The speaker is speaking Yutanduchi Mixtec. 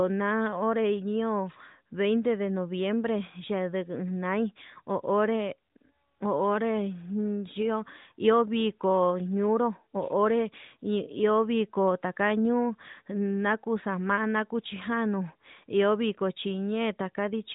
ona'a onre ñuu veinte de noviembre yanduku nai ho onré ho onré yo'ó ho viko hp yunru ho onré, ñie iho viko taka ñuu nakuu samana cuchi januu iho viku chiñeta ta nduchi